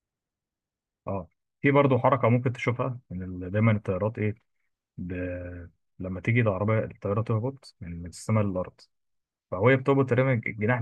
اه في برضه حركة ممكن تشوفها من ال- دايما الطيارات ايه ب... لما تيجي العربية الطيارة تهبط من من السماء للأرض فهي بتهبط تقريبا الجناح